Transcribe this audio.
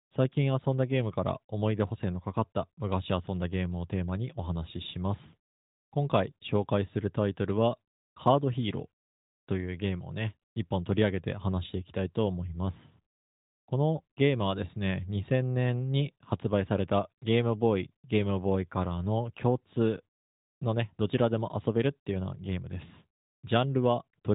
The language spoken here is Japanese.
最近遊んだゲームから思い出補正のかかった昔遊んだゲームをテーマにお話しします今回紹介するタイトルはカードヒーローというゲームをね一本取り上げて話していきたいと思いますこのゲームはですね2000年に発売されたゲームボーイゲームボーイカラーの共通のね、どちらでも遊べるっていうようなゲームです。ジャンルはト